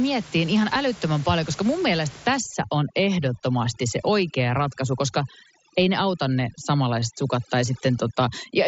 miettiin ihan älyttömän paljon, koska mun mielestä tässä on ehdottomasti se oikea ratkaisu, koska ei ne auta ne samanlaiset sukat tai sitten tota, ja